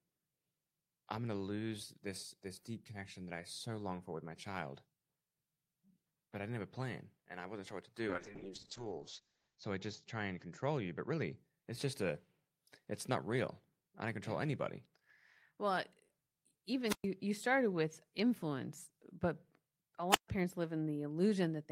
I'm going to lose this this deep connection that I so long for with my child. But I didn't have a plan, and I wasn't sure what to do. I didn't use the tools, so I just try and control you. But really, it's just a, it's not real. I don't control anybody. Well, even you you started with influence, but a lot parents live in the illusion that